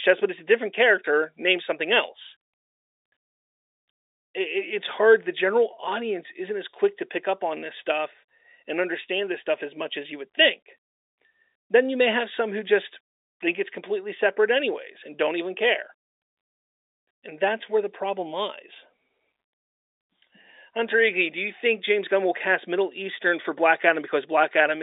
chest but it's a different character named something else it's hard the general audience isn't as quick to pick up on this stuff and understand this stuff as much as you would think then you may have some who just think it's completely separate anyways and don't even care and that's where the problem lies Hunter do you think James Gunn will cast Middle Eastern for Black Adam because Black Adam